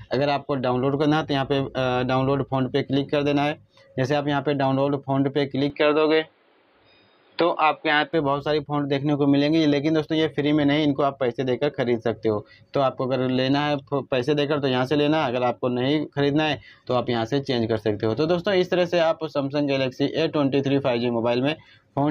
अगर आपको डाउनलोड करना है तो यहाँ पर डाउनलोड फोन पे क्लिक कर देना है जैसे आप यहाँ पर डाउनलोड फोन पे क्लिक कर दोगे तो आपके यहाँ पे बहुत सारी फ़ोन देखने को मिलेंगे लेकिन दोस्तों ये फ्री में नहीं इनको आप पैसे देकर ख़रीद सकते हो तो आपको अगर लेना है पैसे देकर तो यहाँ से लेना है अगर आपको नहीं ख़रीदना है तो आप यहाँ से चेंज कर सकते हो तो दोस्तों इस तरह से आप Samsung Galaxy A twenty three five G mobile में फोन